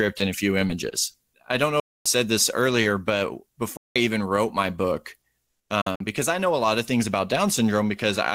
and a few images. I don't know said this earlier, but before even wrote my book, um, because I know a lot of things about Down syndrome because I